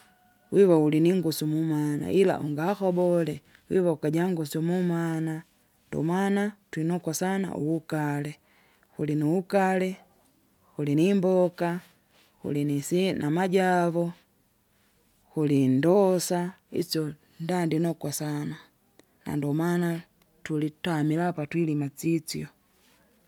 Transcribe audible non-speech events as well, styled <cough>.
<noise> wiva uliningusu mumana ila ungakobole wiva ukajangusu mumana. Ndomana twinukwa sana uwugale, kulinu ugale, kulinimboka, kulinisyi namajavo, kulindosa isyo ndandi nukwa sana, nandomana, tulitamila apa twilima sisyo.